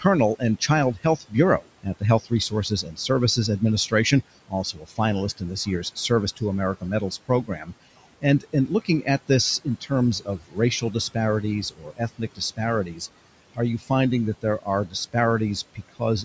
Maternal and Child Health Bureau at the Health Resources and Services Administration, also a finalist in this year's Service to America Medals program. And, and looking at this in terms of racial disparities or ethnic disparities, are you finding that there are disparities because